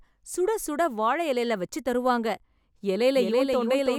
சுட சுட வாழை இலைல வச்சுத் தருவாங்க, இலைலயும் தொண்டைலயும்வழுக்கிட்டுப் போகும்.